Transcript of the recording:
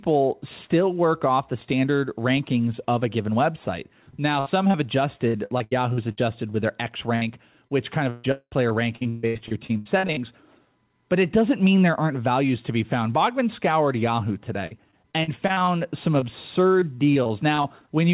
people still work off the standard rankings of a given website now some have adjusted like yahoo's adjusted with their x rank which kind of adjusts player rankings based to your team settings but it doesn't mean there aren't values to be found bogman scoured yahoo today and found some absurd deals. Now, when you